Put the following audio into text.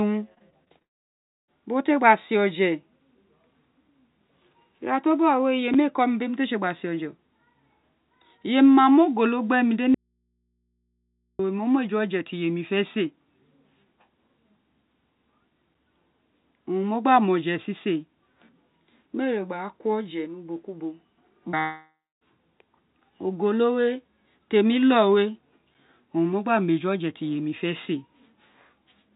bí wo te gba si éè oje ira to bọghọ we iyemí é kọ mí bí mote ra si éè ọjẹ o. Iyemi ma mu ogolo gbé mi di ema we mo mí eju oje tí iyemí fé si ee owun mo gba ma oje sisewe mi éè re gba ko oje ni ubo ku ubo gba ogolowe temí ló we owun mo gba mí eju oje tí iyemí fé si éè